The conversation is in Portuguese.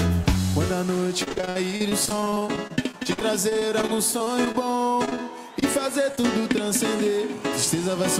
Quando a noite cair o som te trazer algum sonho bom e fazer tudo transcender. Tristeza vai